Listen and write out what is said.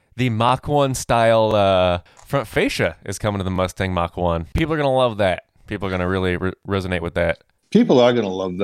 the Mach 1 style uh, front fascia is coming to the Mustang Mach 1. People are going to love that. People are going to really re- resonate with that. People are going to love